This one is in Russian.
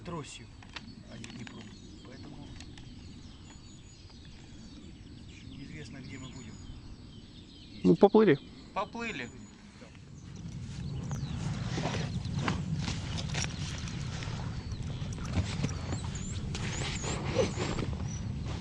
Росью, а не Днепром. Поэтому неизвестно, где мы будем. Ну, поплыли. Поплыли.